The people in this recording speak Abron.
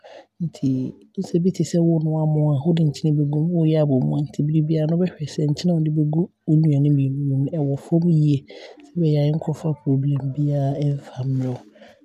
Nti ɛbi te se wonoa moo a wode nkyene bɛgu mu, wooyɛ abɔmuu a wode nkyene bɛgu mu, nti bere biaa wobɛhwɛ sɛ nkyene a wode bɛgu wo nnuane mmienu no mu no ɛwɔ fam yie, sɛnea bɛyɛ a ɛnkɔfa problem biaa ɛmfa mmerɛ wo.